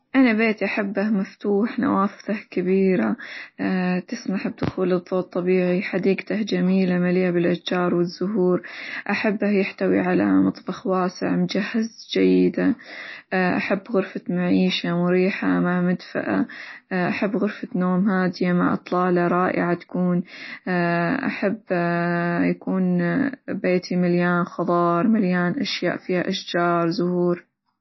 أنا بيتي أحبه مفتوح نوافذه كبيرة تسمح بدخول الظوء الطبيعي، حديقته جميلة مليئة بالأشجار، والزهور، أحبه يحتوي على مطبخ واسع مجهز جيدًا، أحب غرفة معيشة مريحة مع مدفأة، أحب غرفة نوم هادية مع إطلالة رائعة ، تكون أحب يكون بيتي مليان خظار، مليان أشياء فيها أشجار، زهور.